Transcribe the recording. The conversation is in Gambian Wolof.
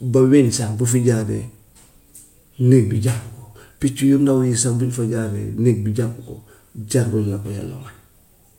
ba weñ sax bu fi jaaree néeg bi jàpp ko, picc yu ndaw yii sax bu ñu fa jaaree néeg bi jàpp ko, jargoñ la ko yàlla may.